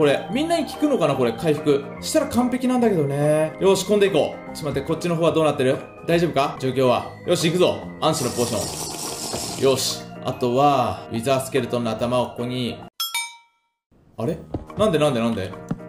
れみんなに効くのかなこれ回復したら完璧なんだけどねよし混んでいこうちょっと待ってこっちの方はどうなってる大丈夫か状況はよし行くぞ暗視のポーションよしあとはウィザースケルトンの頭をここにあれなんでなんでなんで